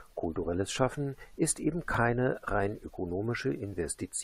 Kulturelles Schaffen ist eben keine rein ökonomische Investition.